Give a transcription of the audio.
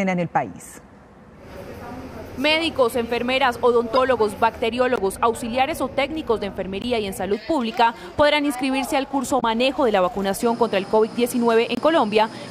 en el país. Médicos, enfermeras, odontólogos, bacteriólogos, auxiliares o técnicos de enfermería y en salud pública podrán inscribirse al curso Manejo de la vacunación contra el COVID-19 en Colombia